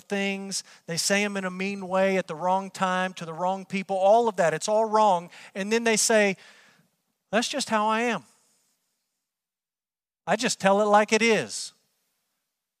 things. They say them in a mean way at the wrong time to the wrong people. All of that. It's all wrong. And then they say, that's just how I am. I just tell it like it is.